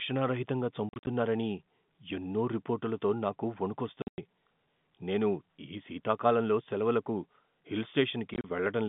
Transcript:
విచక్షణారహితంగా చంపుతున్నారని ఎన్నో రిపోర్టులతో నాకు వణుకొస్తోంది, నేను ఈ శీతాకాలంలో సెలవులకు హిల్ స్టేషన్కి వెళ్లడం